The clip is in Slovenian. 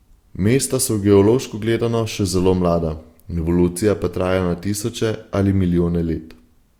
Mesta so geološko gledano še zelo mlada, evolucija pa traja na tisoče ali milijone let.